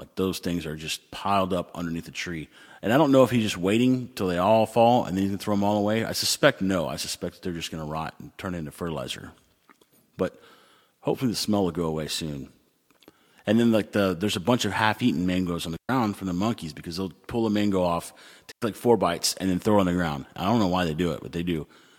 Like those things are just piled up underneath the tree. And I don't know if he's just waiting till they all fall and then he can throw them all away. I suspect no. I suspect they're just going to rot and turn into fertilizer. But Hopefully the smell will go away soon. And then like the there's a bunch of half-eaten mangoes on the ground from the monkeys because they'll pull a mango off, take like four bites, and then throw on the ground. I don't know why they do it, but they do.